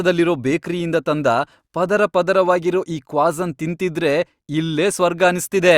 ಹತ್ರದಲ್ಲಿರೋ ಬೇಕ್ರಿಯಿಂದ ತಂದ ಪದರಪದರವಾಗಿರೋ ಈ ಕ್ವಾಸನ್ ತಿಂತಿದ್ರೆ ಇಲ್ಲೇ ಸ್ವರ್ಗ ಅನ್ಸ್ತಿದೆ.